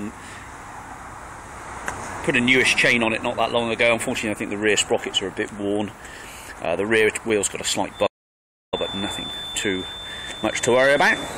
put a newest chain on it not that long ago. Unfortunately, I think the rear sprockets are a bit worn. Uh, the rear wheel's got a slight but nothing too much to worry about.